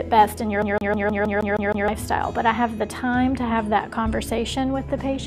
best in your lifestyle, but I have the time to have that conversation with the patient,